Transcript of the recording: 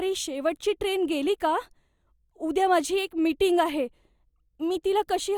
शेवटची ट्रेन गेली का? उद्या माझी एक मीटिंग आहे, मी तिला कशी